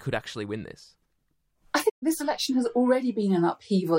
could actually win this. I think this election has already been an upheaval